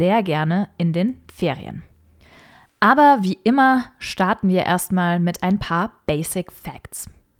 sehr gerne in den Ferien. Aber wie immer starten wir erstmal mit ein paar Basic Facts.